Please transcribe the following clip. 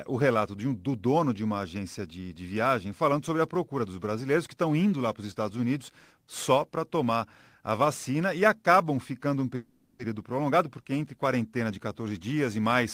o relato um, do dono de uma agência de, de viagem falando sobre a procura dos brasileiros que estão indo lá para os Estados Unidos só para tomar a vacina e acabam ficando um período prolongado, porque entre quarentena de 14 dias e mais